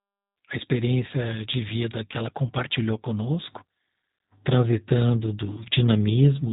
A experiência de vida que ela compartilhou conosco, transitando do dinamismo